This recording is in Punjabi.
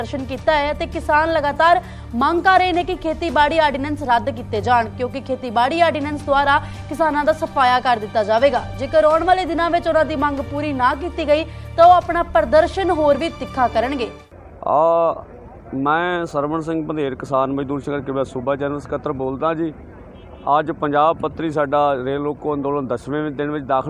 ਪ੍ਰਦਰਸ਼ਨ ਕੀਤਾ ਹੈ ਤੇ ਕਿਸਾਨ ਲਗਾਤਾਰ ਮੰਗ ਕਰ ਰਹੇ ਨੇ ਕਿ ਖੇਤੀਬਾੜੀ ਆਰਡੀਨੈਂਸ ਰੱਦ ਕੀਤੇ ਜਾਣ ਕਿਉਂਕਿ ਖੇਤੀਬਾੜੀ ਆਰਡੀਨੈਂਸ ਦੁਆਰਾ ਕਿਸਾਨਾਂ ਦਾ ਸਫਾਇਆ ਕਰ ਦਿੱਤਾ ਜਾਵੇਗਾ ਜੇਕਰ ਆਉਣ ਵਾਲੇ ਦਿਨਾਂ ਵਿੱਚ ਉਹਨਾਂ ਦੀ ਮੰਗ ਪੂਰੀ ਨਾ ਕੀਤੀ ਗਈ ਤਾਂ ਉਹ ਆਪਣਾ ਪ੍ਰਦਰਸ਼ਨ ਹੋਰ ਵੀ ਤਿੱਖਾ ਕਰਨਗੇ ਆ ਮੈਂ ਸਰਵਣ ਸਿੰਘ ਭੰਦੇਰ ਕਿਸਾਨ ਮਜ਼ਦੂਰ ਸੰਘਰਸ਼ ਕੇਵਲ ਸੂਬਾ ਜਨਰਲ ਸਕੱਤਰ ਬੋਲਦਾ ਜੀ ਅੱਜ ਪੰਜਾਬ ਪੱਤਰੀ ਸਾਡਾ ਰੇਲ ਰੋਕੋ ਅੰਦੋਲਨ 10ਵੇਂ ਦਿਨ ਵਿੱਚ ਦਾਖਲ